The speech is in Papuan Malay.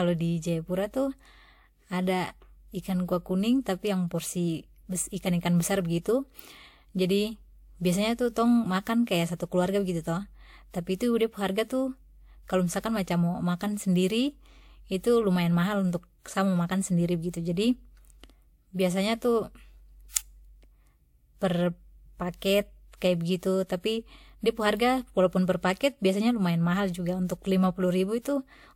Kalo di jayapura tu ada ikan kuah kuning tapi yang porsi bes ikan ikan besar begitu, jadi biasanya tu tong makan kaya satu keluarga begitu to tapi itu de pu harga tu kalo misalkan macam makan sendiri itu lumayan mahal untuk sa mo makan sendiri begitu jadi biasanya tu per paket kaya begitu tapi de pu harga walaupun per paket biasanya lumayan mahal juga untuk lima puluh ribu tu